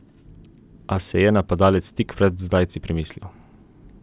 A se je napadalec tik pred zdajci premislil.